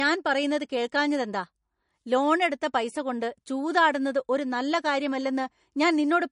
ഞാൻ പറയുന്നത് കേൾക്കാഞ്ഞത് എന്താ ? ലോൺ എടുത്ത പൈസ കൊണ്ട് ചൂതാടുന്നത് ഒരു നല്ല കാര്യമല്ലെന്ന് ഞാൻ നിന്നോട്